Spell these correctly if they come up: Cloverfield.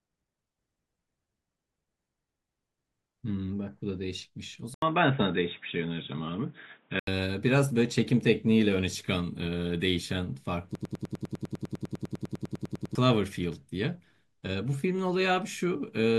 Hmm, bak bu da değişikmiş. O zaman ben sana değişik bir şey önereceğim abi. Ee, biraz böyle çekim tekniğiyle öne çıkan, e, değişen, farklı Cloverfield diye. Ee, bu filmin olayı abi şu. e,